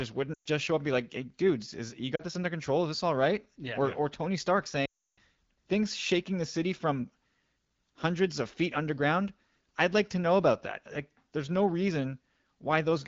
wouldn't just show up and be like, hey, dudes, is you got this under control? Is this all right? Yeah, or, yeah. or Tony Stark saying, things shaking the city from hundreds of feet underground. I'd like to know about that. Like, there's no reason why those